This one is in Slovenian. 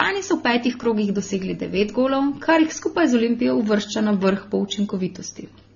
so v petih krogih dosegli devet golov, kar jih skupaj z Olimpijo uvršča na vrh po učinkovitosti.